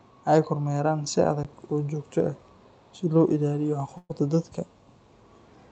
ay kormeeraan si adag oo joogto ah si loo ilaaliyo xuquuqda dadka